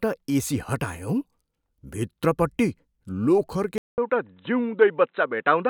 AC हटायौँ, भित्रपट्टि लोखर्केको एउटा जिउँदै बच्चा भेट्टाउँदा